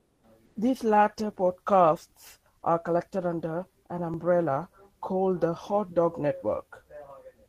These latter podcasts are collected under an umbrella called the "Hot Dog Network".